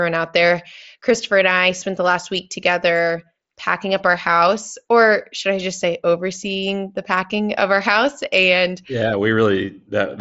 out there, Christopher and I spent the last week together packing up our house, or should I just say overseeing the packing of our house? And yeah, we really that